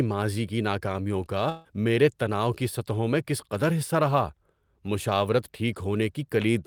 ماضی کی ناکامیوں کا میرے تناؤ کی سطحوں میں کس قدر حصہ رہا۔ مشاورت ٹھیک ہونے کی کلید